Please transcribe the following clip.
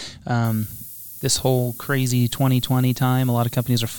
Um, this whole crazy 2020 time, a lot of companies are